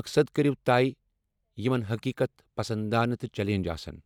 مقصد کٔرِو طَے یِمن حٔقیٖقت پَسنٛدانہ تہٕ چلینج آسن۔